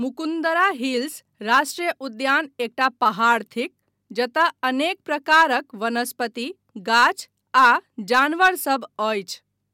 Mukundra Hills राष्ट्रिय उद्यान एकटा पहाड़ थिक जतय अनेक प्रकारक वनस्पति, गाछ आ जानवरसभ अछि।